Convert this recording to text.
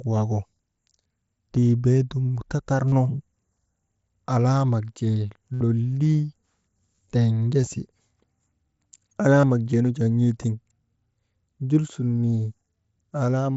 waagu tii beedum tatarnu, alaamak jee lolii tiŋgesi, alaamak jee nu jaa n̰eetiŋ, jul sun mii alaamak